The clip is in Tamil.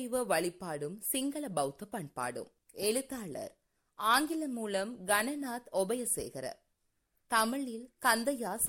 தெய்வ வழிபாடும் சிங்கள பௌத்த பண்பாடும் எழுத்தாளர் ஆங்கிலம் மூலம் கணநாத் உபயசேகர தமிழில் கந்தையா